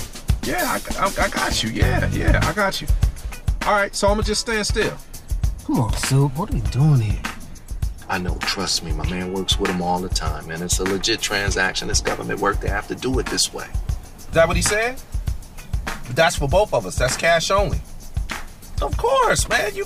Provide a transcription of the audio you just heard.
Yeah, I, I, I got you. Yeah, yeah, I got you. All right, so I'm going to just stand still. Come on, Silk. What are we doing here? I know, trust me, my man works with him all the time, man. It's a legit transaction. It's government work. They have to do it this way. Is that what he said? But that's for both of us. That's cash only. Of course, man. You